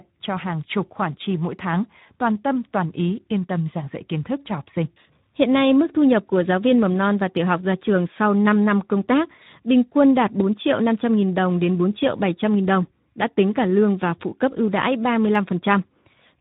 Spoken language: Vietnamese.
cho hàng chục khoản chi mỗi tháng, toàn tâm toàn ý yên tâm giảng dạy kiến thức cho học sinh. Hiện nay, mức thu nhập của giáo viên mầm non và tiểu học ra trường sau 5 năm công tác bình quân đạt 4 triệu 500 nghìn đồng đến 4 triệu 700 nghìn đồng, đã tính cả lương và phụ cấp ưu đãi 35%.